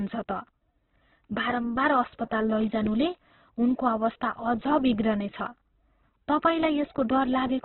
त। बारम्बार अस्पताल लैजानुले उनको अवस्था अझ बिग्रनेछ। तपाईँलाई यसको डर लागेको